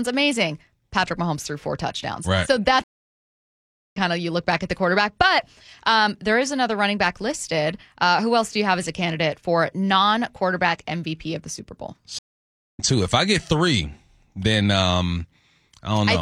Amazing. Patrick Mahomes threw four touchdowns. Right. So that's kind of you look back at the quarterback. But um, there is another running back listed. Uh, who else do you have as a candidate for non quarterback MVP of the Super Bowl? So two. If I get three, then um, I don't know.